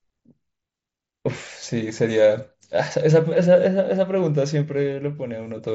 Uf, sí, sería... Ah, Esa, esa, esa, esa- esa pregunta siempre lo pone a uno